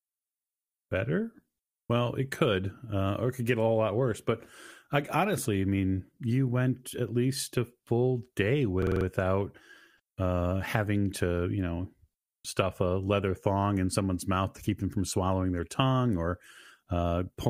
better. Well, it could, uh, or it could get a lot worse. But like, honestly, I mean, you went at least a full day without uh, having to, you know, stuff a leather thong in someone's mouth to keep them from swallowing their tongue, or uh,